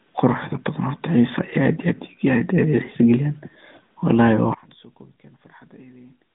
quruxda badan horta xisaa aad iyo aad aad iyo aad ayey ii xisaa galiyaan, wallahi waa waxaan lasoo kobi karin farxadaa ii da